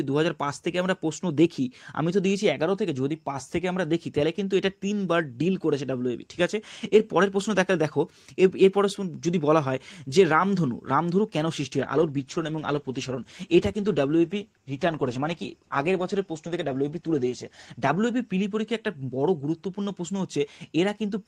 দু পাঁচ থেকে আমরা প্রশ্ন দেখি আমি তো দিয়েছি এগারো থেকে যদি পাঁচ থেকে আমরা দেখি তাহলে কিন্তু এটা তিনবার ডিল করেছে ডাব্লিউপি ঠিক আছে এর পরের প্রশ্ন দেখা দেখো এর পরের যদি বলা হয় যে রামধনু রামধনু কেন সৃষ্টি হয় আলোর বিচ্ছরণ এবং আলো প্রতিসরণ এটা কিন্তু ডাব্লিউপি রিটার্ন করেছে মানে কি আগের বছরের প্রশ্ন থেকে ডাব্লিউপি তুলে দিয়েছে ডাব্লিউপি পিলি পরীক্ষা একটা বড় গুরুত্বপূর্ণ প্রশ্ন হচ্ছে এরা কিন্তু